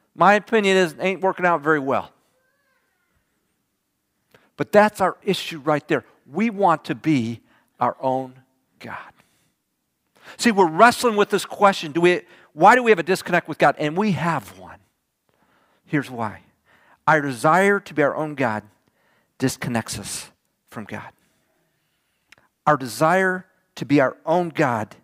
My opinion is ain't working out very well. But that's our issue right there. We want to be our own God. See, we're wrestling with this question do we, why do we have a disconnect with God? And we have one. Here's why our desire to be our own God disconnects us from God. Our desire to be our own God